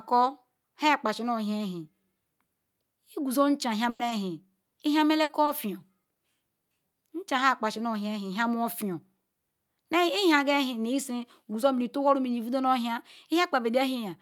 ekpasi nehiae whi. iguzo ncha hiamaraewhi ihiamenekofio. Nchia nhe-ekpasi nuahiaewhi-hiameofio leyi ihiake-euhi nisi quzo mini teihuru mini vedo nahia ihiakpa bedi ehuleiyam